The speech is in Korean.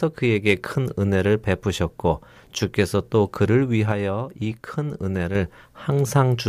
그에게 큰 은혜를 베푸셨고 주께서 또 그를 위하여 이 큰 은혜를 항상